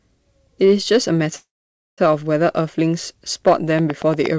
IT is just A matter of whether Earthlings spot them before they arrive